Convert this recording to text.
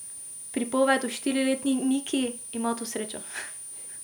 Pripoved o štiriletni Niki ima to srečo.